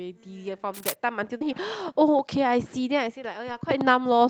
already from that time until then he oh okay I see then I say like oh yea quite numb loh